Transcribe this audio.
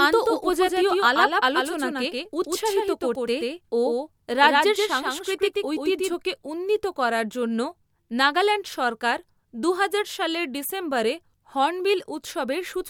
আন্তঃ উপজাতীয় আলাপ আলোচনাকে উৎসাহিত করতে ও রাজ্যের সাংস্কৃতিক ঐতিহ্যকে উন্নীত করার জন্য নাগাল্যাণ্ড সরকার দুহাজার সালের ডিসেম্বরে হর্নবিল উৎসবের